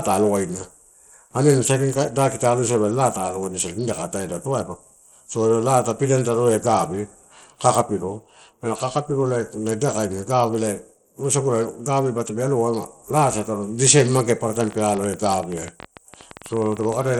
ta alowaina, aniani saikain daki ta alowainasala elai nida ka ate, edato uaiba, so laa ta eh gave, kakapiro. Ela kakapiro na ida kain gave wasagula gave ba te eluo anu laa atorua design magea pe alo so taupe kadaia